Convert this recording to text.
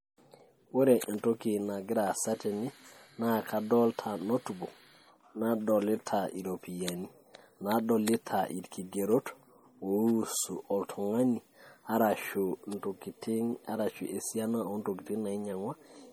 ore entoki nagira asa tene naa kadoolta notebook ,nadolita iropiyiani nadolita irkigerot, loihusu oltung'ani arashu esiana oontokitin naainyang'ua,